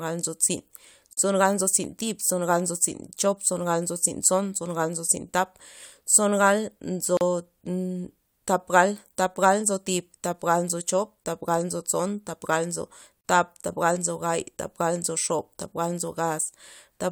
gala tso tzin tson gala tso tzin thib tson gala tso tzin chop tson gala tso tzin tson tson gala tso tzin tap tson gala tso tap gal tap gal nzo thib tap gal nzo chop tap gal nzo tson tap gal nzo thap tap gal nzo gay tap gal nzo xop tap gal nzo gaz tap